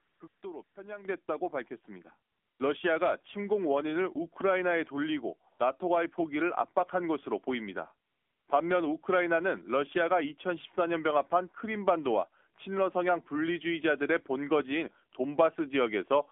극도로 편향됐다고 밝혔습니다. 러시아가 침공 원인을 우크라이나에 돌리고 나토가의 포기를 압박한 것으로 보입니다. 반면 우크라이나는 러시아가 2014년 병합한 크림반도와 친러 성향 분리주의자들의 본거지인 돈바스 지역에서